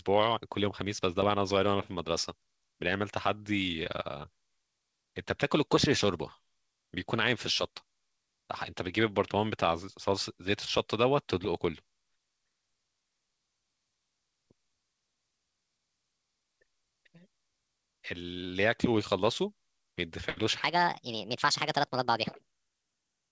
اسبوع كل يوم خميس بس ده وانا صغير وانا في المدرسه بنعمل تحدي آه، انت بتاكل الكشري شوربه بيكون عايم في الشطه أح- انت بتجيب البرطمان بتاع ز- صوص زيت الشطه دوت تدلقه كله اللي ياكله ويخلصه ما يدفعلوش حاجه يعني ما يدفعش حاجه ثلاث مرات بعضيها